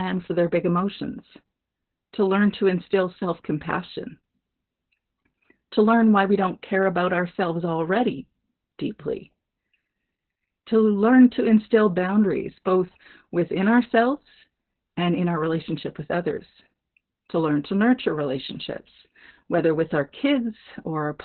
for their big emotions, to learn to instill self compassion, to learn why we don't care about ourselves already deeply, to learn to instill boundaries both within ourselves and in our relationship with others, to learn to nurture relationships, whether with our kids or our